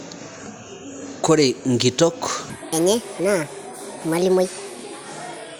Kore nkitok enye naa mwalimoi